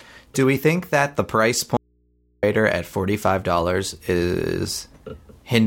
Do we think that the price point Raider at forty five dollars is